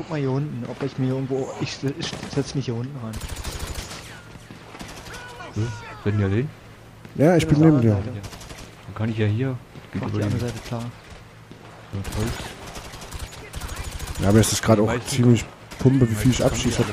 guck, mal hier unten, ob ich mir irgendwo... Ich, ich setz mich hier unten rein. Hm? Renn ja den? Ja, ich bin neben dir. Dann kann ich ja hier... Geht über die andere Seite klar. Ja, aber es ist gerade auch ziemlich Pumpe, wie viel ich abschieße.